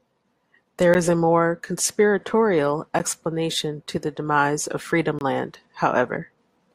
There is a more conspiratorial explanation to the demise of Freedomland, however.